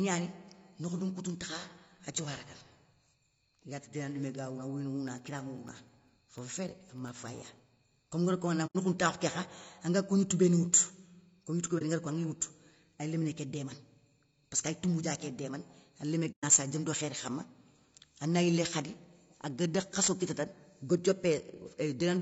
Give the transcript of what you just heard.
gnaninoukhdou nkoutou ntakha a diowa ragana, inati déna ndoumbé a wounou awouyini wouna akiranŋa wouna fofo fédé, ama fayiya, komi nguér konŋa da. Noukhountakhou ké kha, anga kou gnitou béni woutou, kou gnitou kou béni nguéri ko anŋi woutou, ay lémné ké démana, passkay toumboudia ké démana alémé kéna saré diom do khéri khama, ana yilé khadi agada khasso kita tane, ga diopé euuh déna